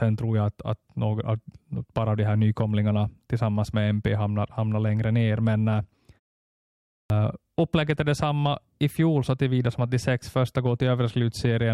Sen tror jag att, att, några, att ett av de här nykomlingarna tillsammans med MP hamnar, hamnar längre ner. Men uh, upplägget är detsamma i fjol så tillvida som att de sex första går till övre slutserien